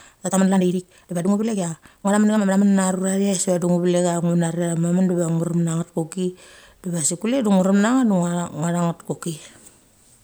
Tatamen klan de ithit de vedi uvalek cha ngo thamen nechama methamen a rurchaes vadi ngu velek a ngu nari amatha men diva ngu rem nacha nget koki diva sik kule ngu rem nacha nget du ngia tha ngia tha nget koki.